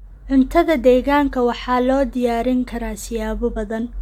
Cuntada deegaanka waxaa loo diyaarin karaa siyaabo badan.